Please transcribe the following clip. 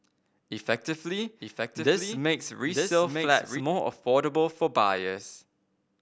effectively this makes resale flats more affordable for buyers